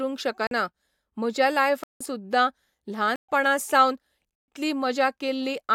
शकना, म्हज्या लायफान सुद्दां ल्हानपणा सावन इतली मजा केल्ली